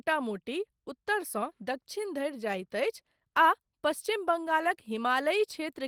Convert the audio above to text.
मोटा मोटी उत्तरसँ दक्षिण धरि जाइत अछि आ पश्चिम बङ्गालक हिमालयी क्षेत्रकेँ